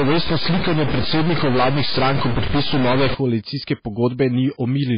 slovesno slikanje predsednikov vladnih strank ob podpisu nove koalicijske pogodbe ni omililo.